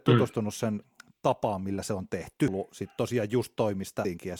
mm. tutustunut sen tapaan, millä se on tehty, ollut sitten tosiaan just toimista, puhuttiinkin, ja